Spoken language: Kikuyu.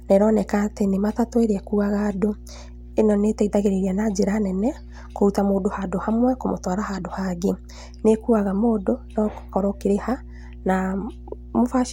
na ĩroneka atĩ nĩ matatũ ĩrĩa ĩkuaga andũ. Ĩno nĩĩteithagĩrĩria na njĩra nene kũruta mũndũ handũ hamwe kũmũtwara handũ hangĩ, nĩĩkuaga mũndũ no ũgakorwo ũkĩrĩha na mũbacĩrĩre